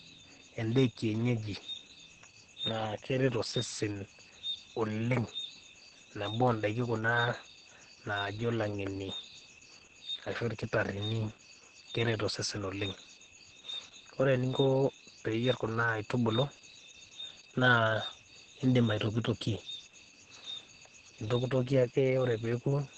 endaa ekienyeji naa keret osesen oleng nabo ondaiki Kuna naajo langeni ashu irkitarini keret osesen oleng ore eninko pee iyier Kuna aitubulu, naa indim aitokitokie ,ontokitokie ake ore pee eku